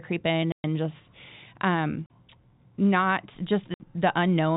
creep in and just. Um, not just the, the unknown